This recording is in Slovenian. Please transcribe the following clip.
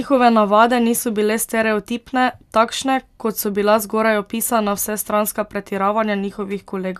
njihove navade niso bile stereotipne, takšne, kot so bila zgoraj opisana vsestranska pretiravanja njihovih kolegov.